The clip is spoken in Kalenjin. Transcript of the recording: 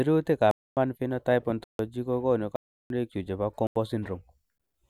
Sirutikab Human Phenotype Ontology kokonu koborunoikchu chebo GOMBO syndrome.